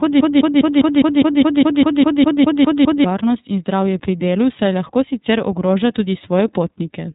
varnost in zdravje pri delu, saj lahko sicer ogroža tudi svoje potnike.